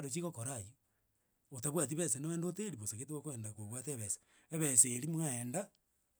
chigokora bado. aye. otabwati besa. nogende hoteri besa. gese igo okogenda kobwate ebesa. Ebesa eri mwaenda